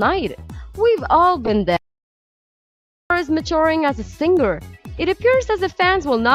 night. We've all been there. sure is maturing as a singer. It appears as if fans will not